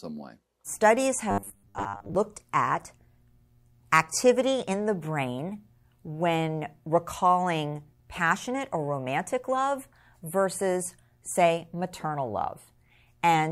some way. Studies have uh, looked at activity in the brain when recalling passionate or romantic love versus, say, maternal love, and